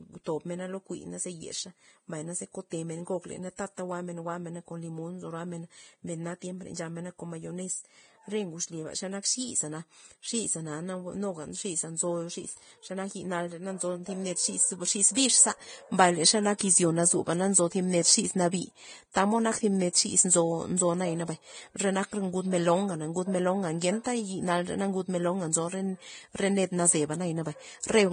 Tobmena lo kuy naze yexa, mbay naze kotemena ngoj le na tata jwa'men- jwa'mena kon limon nzo roamen na tiemp re nchamena kon mayonez re ngud xlyeba ze nak xi'sana xi'sana na nuga xi'sa nzo xi's, xa nak nalre na nzo thi ned xi's bix za mbay xenak xi's yo nazuba nzo thib ned xi's nabi tamod nak thib ned xi's nzo nzo naya nabay re nak re nguda melona ngud melona ngenta lo yi nalre melon nzo re ned nazeba nabay re